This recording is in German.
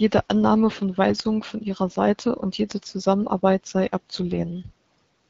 Jede Annahme von Weisungen von ihrer Seite und jede Zusammenarbeit sei abzulehnen.